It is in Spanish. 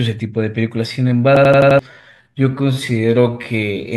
ese tipo de películas. Sin embargo, yo considero que